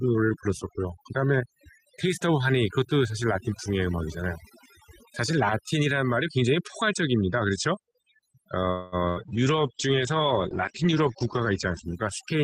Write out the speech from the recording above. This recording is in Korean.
노래를 불렀었고요 그 다음에 테이스트 오브 하니 그것도 사실 라틴 풍의 음악이잖아요 사실 라틴이라는 말이 굉장히 포괄적입니다 그렇죠 어, 유럽 중에서 라틴 유럽 국가가 있지 않습니까?